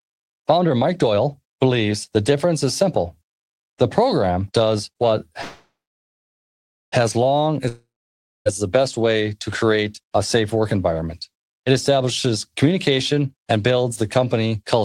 Founder Mike Doyle believes the difference is simple. The program does what has long as the best way to create a safe work environment. It establishes communication and builds the company culture